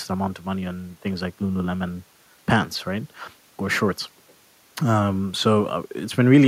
amount of money on things like Lululemon pants, right? Or shorts. Um, so uh, it's been really